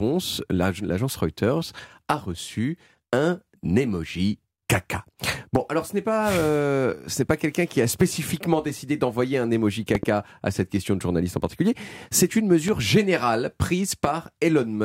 réponse, l'agence Reuters a reçu un emoji caca. Bon, alors ce n'est pas, euh, pas quelqu'un qui a spécifiquement décidé d'envoyer un emoji caca à cette question de journaliste en particulier. C'est une mesure générale prise par Elon